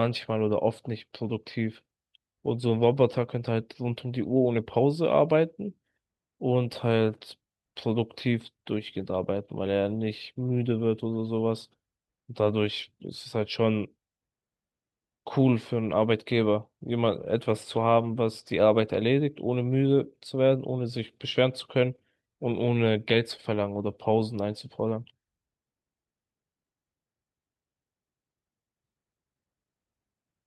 manchmal oder oft nicht produktiv. Und so ein Roboter könnte halt rund um die Uhr ohne Pause arbeiten und halt produktiv durchgehend arbeiten, weil er nicht müde wird oder sowas. Und dadurch ist es halt schon cool für einen Arbeitgeber, jemand etwas zu haben, was die Arbeit erledigt, ohne müde zu werden, ohne sich beschweren zu können und ohne Geld zu verlangen oder Pausen einzufordern.